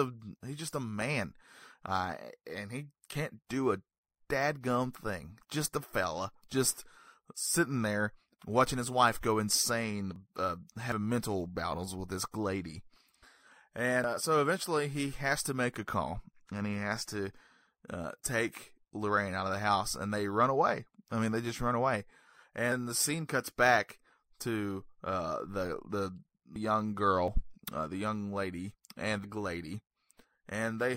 a he's just a man, uh, and he can't do a dadgum thing. Just a fella, just sitting there watching his wife go insane, uh, having mental battles with this lady, and uh, so eventually he has to make a call, and he has to uh, take Lorraine out of the house, and they run away. I mean, they just run away, and then the scene cuts back to uh, the the young girl, uh, the young lady, and the lady, and they